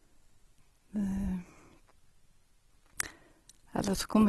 Ellers så kommer